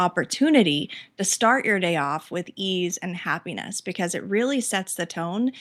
opportunity to start your day off with ease and happiness because it really sets the tone